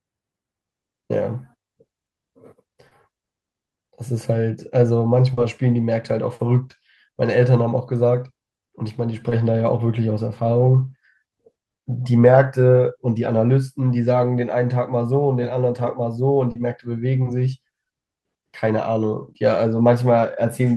ja. Das ist halt, also manchmal spielen die Märkte halt auch verrückt. Meine Eltern haben auch gesagt, und ich meine, die sprechen da ja auch wirklich aus Erfahrung. Die Märkte und die Analysten, die sagen den einen Tag mal so und den anderen Tag mal so und die Märkte bewegen sich. Keine Ahnung. Ja, also manchmal erzählen